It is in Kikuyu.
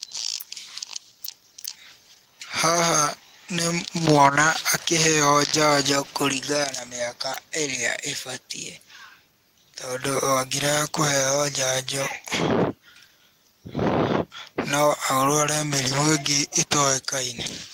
Haha nĩ mwana akĩheyo njanjo kũringana na mĩaka ĩrĩa ĩbatiĩ, tondũ angĩrega kũheyo njanjo no arware mĩrimũ ĩngĩ ĩtowĩkaine.